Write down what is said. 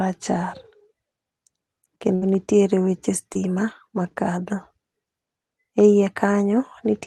marachar kendo nitiere weche stima makadho. E iye kanyo,